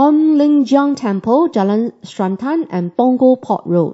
Hong Lim Jiong Temple Jalan Srantan and Punggol Port Road